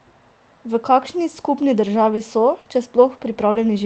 V kakšni skupni državi so, če sploh, pripravljeni